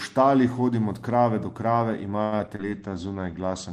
štali hodim od krave do krave, imajo teleta zunaj glasen